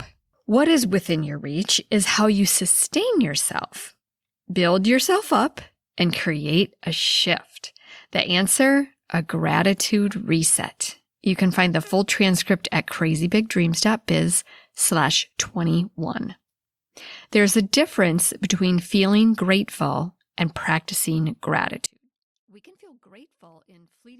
What is within your reach is how you sustain yourself, build yourself up, and create a shift. The answer a gratitude reset. You can find the full transcript at crazybigdreams.biz slash 21. There's a difference between feeling grateful and practicing gratitude. fleeting